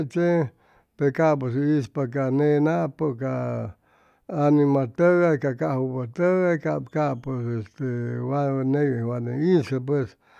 yeche pe capʉs hʉy ispa ca nenapʉ ca animatʉgay ca cakwʉpʉtʉgay cap capʉ este wat neywin wa ni isʉ pues